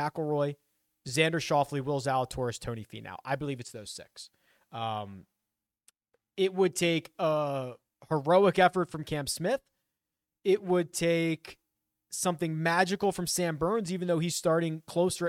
McIlroy, Xander Schauffele, Will Zalatoris, Tony Finau. I believe it's those six. Um, it would take a heroic effort from Cam Smith. It would take something magical from Sam Burns, even though he's starting closer